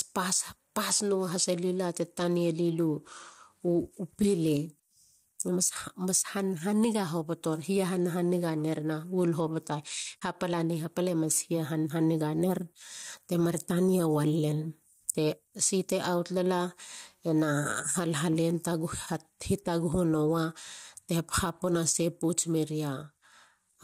lilo u pile. mas hia hanhaniga hobotoneren. hapala ne hapala mas hia haniganer temar tania welilen. Si te aut lala ena hitaguhu noa te haphapona sei pouts meria